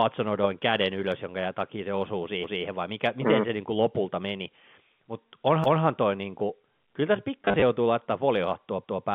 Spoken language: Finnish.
Hudson Odoin käden ylös, jonka takia se osuu siihen, vai mikä, miten mm. se niin kuin lopulta meni. Mutta onhan toi, niin kuin, kyllä tässä pikkasen joutuu laittaa foliohattua